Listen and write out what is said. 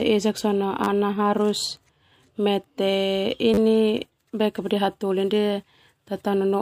esak sona ana harus mete ini hataholi ndia tatao nonoin.